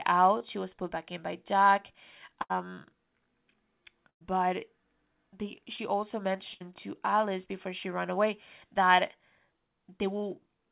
out, she was put back in by Jack. Um, but the she also mentioned to Alice before she ran away that they will